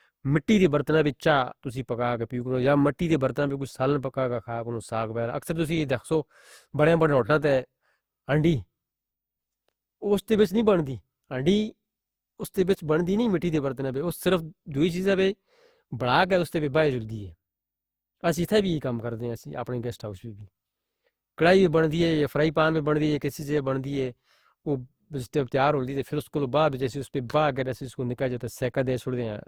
مٹی دے برتنہ وچہ تسی پکا کے پیو گے یا مٹی دے برتنہ وچہ کوئی سالن پکا کے کھاؤ گے ساغ ویار۔ اکثر تسی دیکھسو بڑے بڑے ہوتلا تے ہنڈی۔ اس تے بچ نہیں بندی ہنڈی۔ اس تے بچ بندی نہیں مٹی دے برتنہ بچ۔ اس صرف جوئی چیز ہے بھے بڑا کر اس تے بچ بائے جڑ دی ہے۔ اس ہی تھا بھی ہی کام کردے ہیں اپنے گیسٹ ہاؤس بھی بھی۔ کڑائی بھی بندی ہے یا فرائی پین بھی بندی ہے کسی سے بھی بندی ہے۔ وہ تے تیار ہوتی ہے پھر اس کو بعد جیسے اس پہ بعد جیسے اس کو نکال جتے سکھا دیتے ہیں